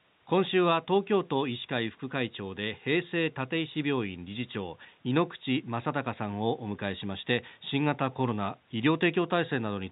今週は東京都医師会副会長で平成立石病院理事長井ノ口正隆さんをお迎えしまして新型コロナ医療提供体制などに